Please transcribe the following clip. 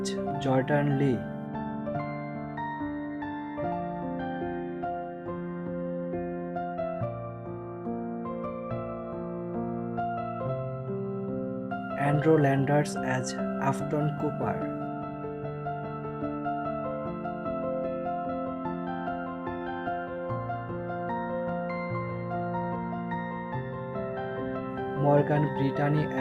Jordan Lee. Audrey Landers as Afton Cooper. Morgan Brittany